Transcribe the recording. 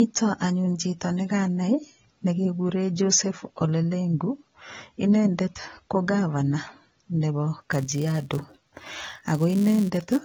anyun chito nekanai nekekure Joseph Ole Lenku inendet ko governor nebo kajiado Ako inendet